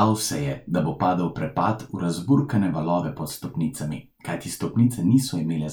Bal se je, da bo padel v prepad, v razburkane valove pod stopnicami, kajti stopnice niso imele